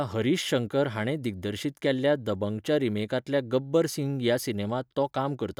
हरीश शंकर हाणें दिग्दर्शीत केल्ल्या दबंगच्या रिमेकांतल्या गब्बर सिंग ह्या सिनेमांत तो काम करतालो.